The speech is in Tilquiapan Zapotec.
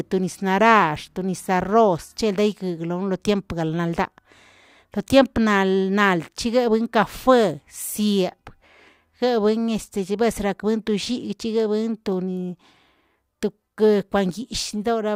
to nis narax, to nis arroz, deygueglon lo tiempo galdnalgdan, dotiemp nal gan chiguewen fue siapə, jeweꞌn este zihbeꞌe zigarbuenp to lliꞌ chigaꞌa buentoniꞌ token kwanyishꞌ